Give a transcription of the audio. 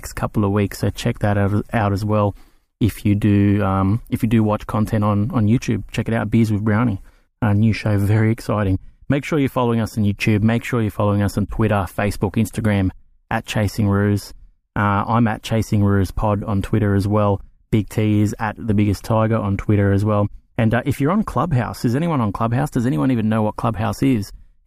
next couple of weeks. So check that out, out as well. If you do, um, if you do watch content on on YouTube, check it out. Beers with Brownie, a new show, very exciting. Make sure you're following us on YouTube. Make sure you're following us on Twitter, Facebook, Instagram at Chasing Roos. Uh, I'm at Chasing Roos Pod on Twitter as well. Big T is at The Biggest Tiger on Twitter as well. And uh, if you're on Clubhouse, is anyone on Clubhouse? Does anyone even know what Clubhouse is?